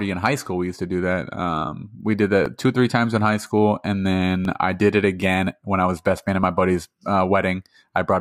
in high school, we used to do that. Um, we did that two, three times in high school, and then I did it again when I was best man at my buddy's uh, wedding. I brought